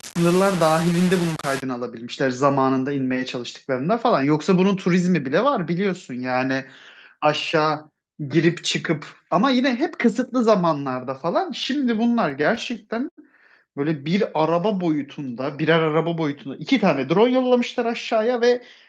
sınırlar dahilinde bunun kaydını alabilmişler zamanında inmeye çalıştıklarında falan. Yoksa bunun turizmi bile var biliyorsun yani aşağı girip çıkıp ama yine hep kısıtlı zamanlarda falan. Şimdi bunlar gerçekten böyle bir araba boyutunda, birer araba boyutunda iki tane drone yollamışlar aşağıya ve